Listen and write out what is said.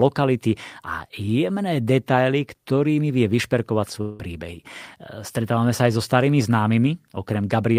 lokality a jemné detaily, ktorými vie vyšperkovať svoje príbehy. E, stretávame sa aj so starými známymi, okrem Gabriela